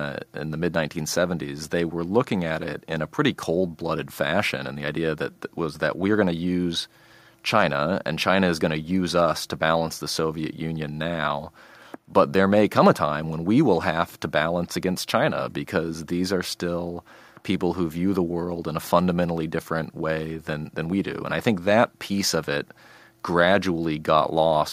in the mid 1970s, they were looking at it in a pretty cold blooded fashion. And the idea that was that we're going to use China and China is going to use us to balance the Soviet Union now. But there may come a time when we will have to balance against China because these are still people who view the world in a fundamentally different way than, than we do. And I think that piece of it gradually got lost